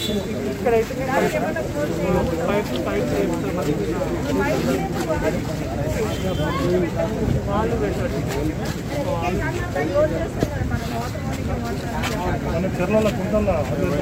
थोड़ा